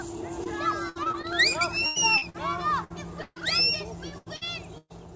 Get up. Get up. If we get this, we win.